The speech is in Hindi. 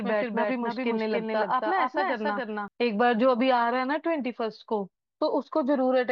फिर बैठना भी मुश्किल नहीं लगता आप ना ऐसा करना एक बार जो अभी आ रहा है ना ट्वेंटी फर्स्ट को तो उसको जरूर